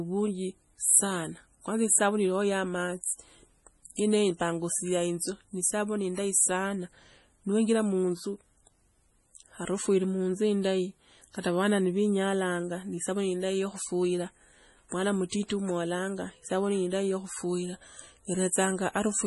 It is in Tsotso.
novunji sana. Kwanza isavuni iliyo ya matsi yeneyo ipangusiya itsu nisavuni indeyi sana. niwinjira mutsu harufu ili mutsu indeyo kata avana ni vava nivenyalanga ni savuni ni savuni indeyi yo khufuyira. mwana mtiti umolanga iretsanga harufu